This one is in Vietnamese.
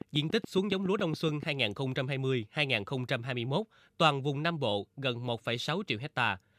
diện tích xuống giống lúa đông xuân 2020-2021 toàn vùng Nam Bộ gần 1,6 triệu hecta,